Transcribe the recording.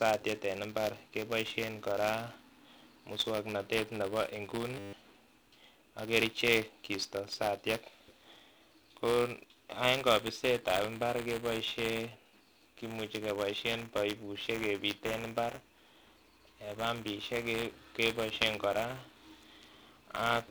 satiet eng imbaar kepoishen kora muswoknatet nebo nguni ak kerichek keisto satiet. Ko eng kapisetab imbaar kimuuchi kepoishen paipushek kepiten imbaar ak pampishek kepoishen kora ak